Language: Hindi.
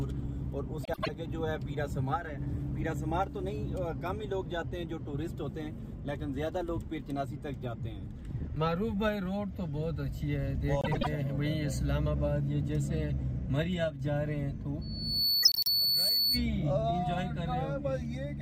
और उसके आगे जो है पीरा समार है पीरा समार तो नहीं कम ही लोग जाते हैं जो टूरिस्ट होते हैं लेकिन ज़्यादा लोग पीर चनासी तक जाते हैं मारूफ भाई रोड तो बहुत अच्छी है देख ले अच्छा वही इस्लामाबाद ये जैसे मरी आप जा रहे हैं तो ड्राइव भी एंजॉय हाँ, कर रहे हाँ, हो बस ये कि